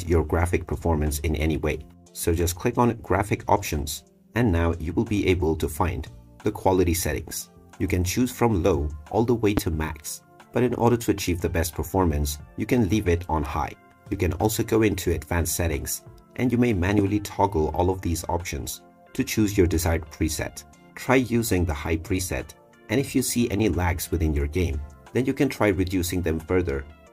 your graphic performance in any way. So just click on graphic options and now you will be able to find the quality settings. You can choose from low all the way to max, but in order to achieve the best performance, you can leave it on high. You can also go into advanced settings and you may manually toggle all of these options to choose your desired preset. Try using the high preset and if you see any lags within your game, then you can try reducing them further